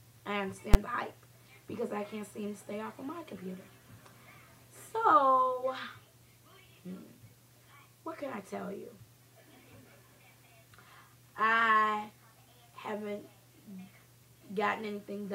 I understand the hype because I can't seem to stay off of my computer. So, can I tell you? I haven't gotten anything